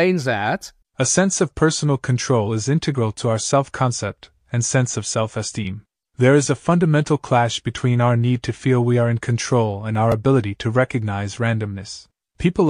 that a sense of personal control is integral to our self concept and sense of self esteem. There is a fundamental clash between our need to feel we are in control and our ability to recognize randomness. People